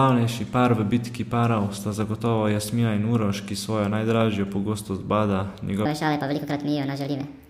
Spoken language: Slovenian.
Najzabavnejši par v Bitki parov sta zagotovo Jasmina in Uroš, ki svojo najdražjo pogosto zbada, njegove šale pa velikokrat mejijo na žaljive.